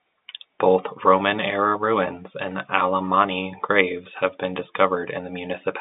Both Roman era ruins and Alamanni graves have been discovered in the municipality.